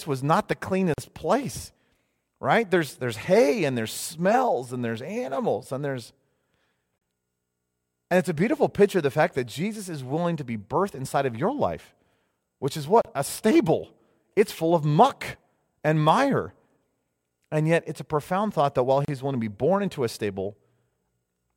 was not the cleanest place right? There's, there's hay and there's smells and there's animals and there's. And it's a beautiful picture of the fact that Jesus is willing to be birthed inside of your life, which is what? A stable. It's full of muck and mire. And yet, it's a profound thought that while he's willing to be born into a stable,